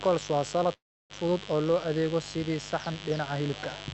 Pickles waa salad fudud oo loo adeego sidii saxan dhinaca hilibka ah.